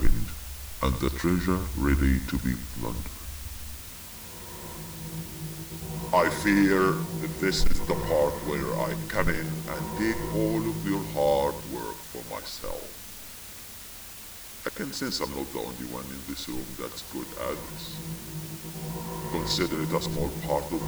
opened, and the treasure ready to be plundered. I fear this is the part where I come in and take all of your hard work for myself. I can sense I'm not the only one in this room that's good at this. Consider it a small part of